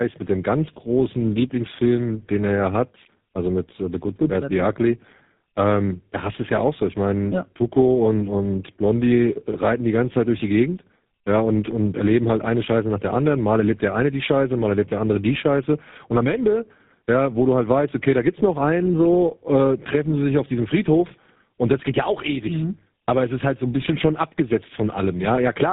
mit dem ganz großen Lieblingsfilm, den er ja hat, also mit uh, The Good, The Bad, The Ugly, ähm, da hast du es ja auch so. Ich meine, ja. Tuko und, und Blondie äh, reiten die ganze Zeit durch die Gegend. Ja, und, und erleben halt eine Scheiße nach der anderen. Mal erlebt der eine die Scheiße, mal erlebt der andere die Scheiße. Und am Ende, ja, wo du halt weißt, okay, da gibt's noch einen so, äh, treffen sie sich auf diesem Friedhof und das geht ja auch ewig. Mhm. Aber es ist halt so ein bisschen schon abgesetzt von allem, ja. Ja klar,